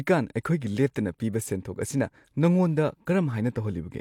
ꯍꯧꯖꯤꯛꯀꯥꯟ ꯑꯩꯈꯣꯏꯒꯤ ꯂꯦꯞꯇꯅ ꯄꯤꯕ ꯁꯦꯟꯊꯣꯛ ꯑꯁꯤꯅ ꯅꯉꯣꯟꯗ ꯀꯔꯝꯍꯥꯏꯅ ꯇꯧꯍꯜꯂꯤꯕꯒꯦ